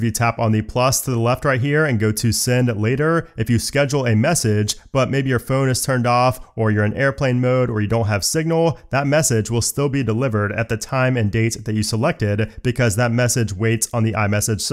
you tap on the plus to the left right here and go to send later, if you schedule a message, but maybe your phone is turned off or you're in airplane mode or you don't have signal, that message will still be delivered at the time and date that you select because that message waits on the iMessage